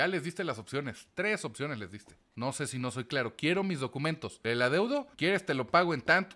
Ya les diste las opciones. Tres opciones les diste. No sé si no soy claro. Quiero mis documentos. ¿El adeudo? ¿Quieres te lo pago en tanto?